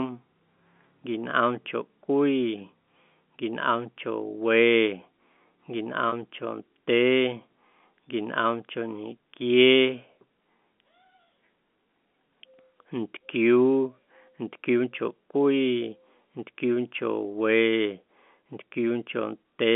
nquinꞌoomncho cwii, nquinꞌoomncho we, nquinꞌoomncho ndyee, nquinꞌoomncho ñequiee, ntquiuu, ntquiuuncho cwii, ntquiuuncho we, ntquiuuncho